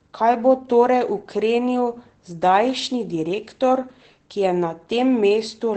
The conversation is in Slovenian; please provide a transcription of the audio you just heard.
Kaj bo torej ukrenil zdajšnji direktor, ki je na tem mestu